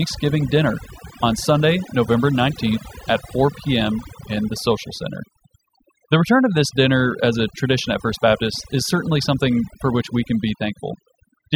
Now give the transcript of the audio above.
Thanksgiving dinner on Sunday, November 19th at 4 p.m. in the Social Center. The return of this dinner as a tradition at First Baptist is certainly something for which we can be thankful.